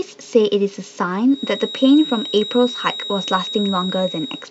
say it is a sign that the pain from April's hike was lasting longer than